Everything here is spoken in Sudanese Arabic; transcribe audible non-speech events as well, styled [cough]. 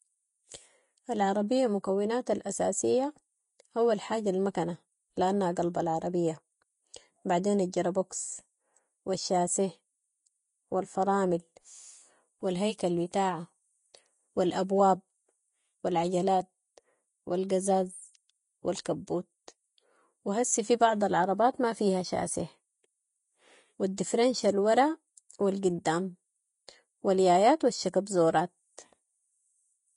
العربية مكوناتها الاساسية، اول حاجة المكنة، لانها قلب العربية، بعدين الجربوكس و الشاسيه و الفرامل [noise] و الهيكل بتاعها و الابواب و العجلات و القزاز و الكبوت و هسي في بعض العربات ما فيها شاسيه و الدفرنش الورا و القدام و اليايات و الشكبزورات.